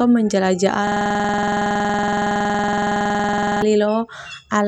menjelajah sekali leo